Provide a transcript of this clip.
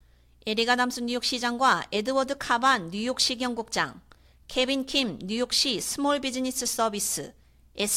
에리가 담스 뉴욕시장과 에드워드 카반 뉴욕시 경국장, 케빈 킴 뉴욕시 스몰 비즈니스 서비스